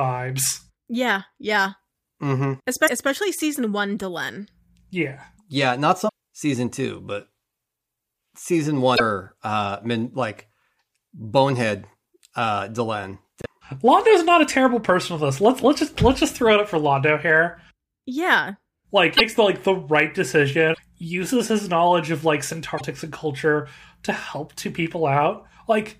vibes. Yeah, yeah. Mm-hmm. Especially especially season one, Delenn. Yeah, yeah. Not so season two, but season one sure. Uh, I mean, like Bonehead, uh, Delenn Londo's not a terrible person with us. Let's let's just let's just throw it up for Londo here. Yeah. Like makes the like the right decision, uses his knowledge of like Centauri politics and culture to help two people out. Like,